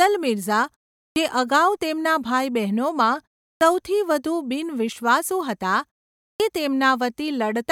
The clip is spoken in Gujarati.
મિર્ઝા, જે અગાઉ તેમના ભાઈ બહેનોમાં સૌથી વધુ બિન વિશ્વાસુ હતા, તેમના વતી લડતા